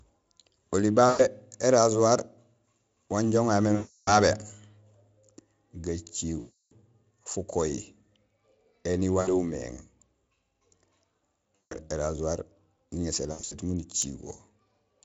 Oli babé é rasoir wanja uŋa yo mé babé: gacigo fukoyi éni wali umééŋ é rasoir nuŋéés é lame set miin ucigo